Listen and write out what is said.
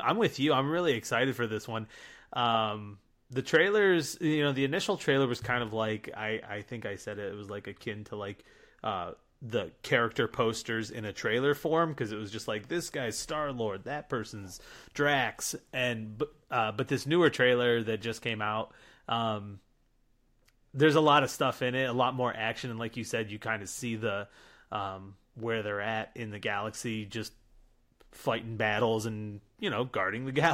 I'm with you. I'm really excited for this one. Um, the trailers, you know, the initial trailer was kind of like I I think I said it, it was like akin to like uh, the character posters in a trailer form because it was just like this guy's Star Lord, that person's Drax, and uh, but this newer trailer that just came out, um, there's a lot of stuff in it, a lot more action, and like you said, you kind of see the um, where they're at in the galaxy, just fighting battles and you know guarding the